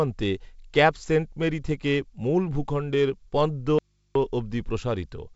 সীমান্তে Cap Sainte Marie থেকে মূল ভূখন্ডের পন্ত দো অবধি প্রসারিত